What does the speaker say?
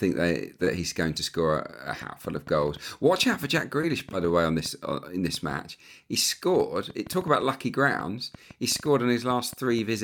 think they, that he's going to score a, a, hatful of goals. Watch out for Jack Grealish, by the way, on this uh, in this match. He scored. It, talk about lucky grounds. He scored on his last three